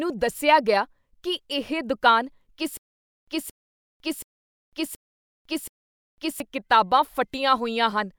ਦੱਸਿਆ ਗਿਆ ਕੀ ਇਹ ਦੁਕਾਨ ਕਿਸੇ ਕਿਤਾਬਾਂ ਫਟੀਆਂ ਹੋਈਆਂ ਹਨ